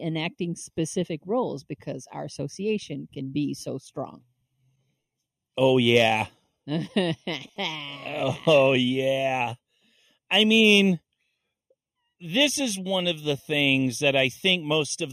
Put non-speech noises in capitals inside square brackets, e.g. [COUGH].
enacting specific roles because our association can be so strong. Oh yeah. [LAUGHS] oh yeah. I mean, this is one of the things that I think most of